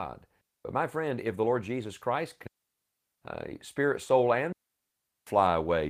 God. But my friend, if the Lord Jesus Christ uh, spirit, soul, and fly away